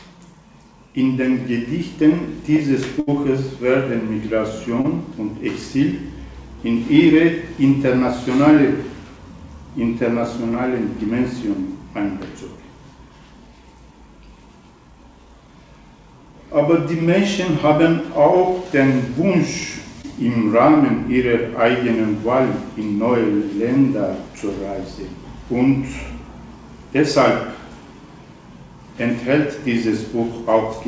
In den Gedichten dieses Buches werden Migration und Exil in ihre internationale, internationalen Dimension einbezogen. Aber die Menschen haben auch den Wunsch im Rahmen ihrer eigenen Wahl in neue Länder zu reisen. Und deshalb enthält dieses Buch auch